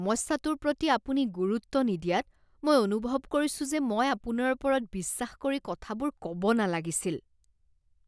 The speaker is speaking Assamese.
সমস্যাৰ প্ৰতি আপুনি গুৰুত্ব নিদিয়াত মই অনুভৱ কৰিছো যে মই আপোনাৰ ওপৰত বিশ্বাস কৰি কথাবোৰ ক'ব নালাগিছিল।